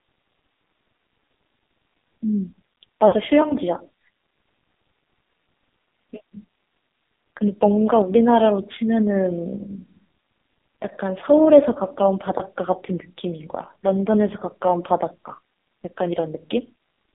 응. 맞아, 휴양지야. 근데 뭔가 우리나라로 치면은 약간 서울에서 가까운 바닷가 같은 느낌인 거야. 런던에서 가까운 바닷가. 약간 이런 느낌?